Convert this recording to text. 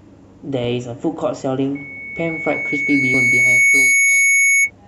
there is a food court selling pan fried crispy Bee Hoon behind Flo's house